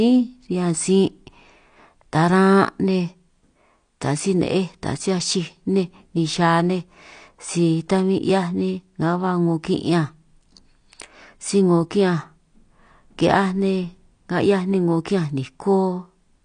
sí riñan sin' taran' nej taj si ne'ej taj si achij nej, ni xa nej si ta bin 'hiaj nej nga ba 'ngo ki'ñanj si 'ngo ki'ñanj, ki'hiaj nej nga nej 'ngo ki'ñanj niko